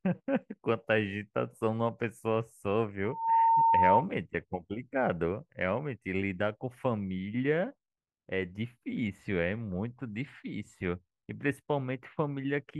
Quanta agitação numa pessoa só, viu? Realmente é complicado. Realmente, lidar com família. É difícil, é muito difícil. E principalmente família que